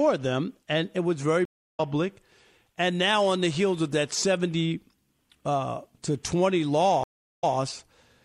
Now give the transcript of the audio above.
them, and it was very public. And now on the heels of that 70 uh, to 20 loss.